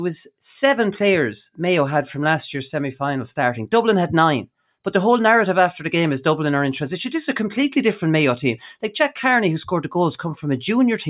was seven players Mayo had from last year's semi final starting. Dublin had nine. But the whole narrative after the game is Dublin are in transition. This is a completely different Mayo team. Like Jack Carney, who scored the goals, come from a junior